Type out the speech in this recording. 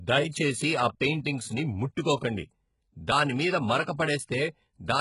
దయచేసి ఆ పెయింటింగ్స్ని ముట్టుకోకండి! దాని మీద మరక పడేస్తే